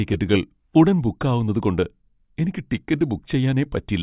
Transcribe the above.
ടിക്കറ്റുകൾ ഉടൻ ബുക്ക് ആവുന്നതുകൊണ്ട് എനിക്ക് ടിക്കറ്റ് ബുക്ക് ചെയ്യാനേ പറ്റില്ല.